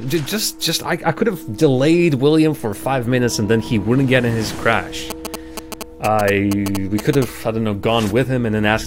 just, just, I, I could have delayed William for five minutes and then he wouldn't get in his crash. I, we could have, I don't know, gone with him and then asked